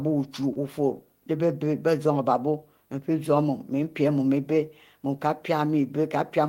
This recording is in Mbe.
mie kenn, leh wufurro leh bieee ari biebuw, mefieh zum mu, mu kie piee mie abie, mu kie pieh lbie mie abieh, kie pieh